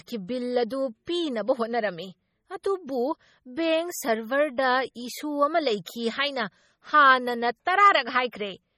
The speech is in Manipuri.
ꯕꯤꯜ ꯑꯗꯨ ꯄꯤꯅꯕ ꯍꯣꯠꯅꯔꯝꯃꯤ ꯑꯗꯨꯕꯨ ꯕꯦꯡꯛ ꯁꯔꯚꯔꯗ ꯏꯁꯨ ꯑꯃ ꯂꯩꯈꯤ ꯍꯥꯏꯅ ꯍꯥꯟꯅꯅ ꯇꯔꯥꯔꯛ ꯍꯥꯏꯈ꯭ꯔꯦ꯫